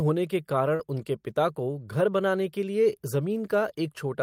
होने के कारण उनके पिता को घर बनाने के लिए जमीन का एक छोटा